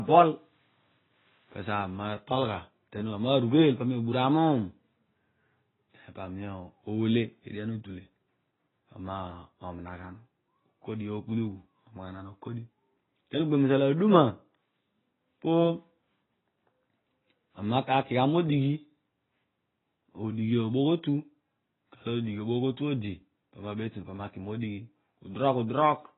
abol kezo ami notol gha den aami narugbe aami oghi obura amuum den ole edian udule pami na maghanan kodi akpulu ghu ogbiom izal aduma poani naki gha modoghi odighi obogu otu odighi obogh otu odi pami na betunu naki pami naki modigh udirogh udirogh